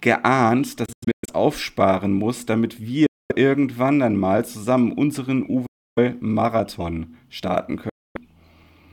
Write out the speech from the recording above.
geahnt, dass ich mir das aufsparen muss, damit wir irgendwann dann mal zusammen unseren Uwe Boll Marathon starten können.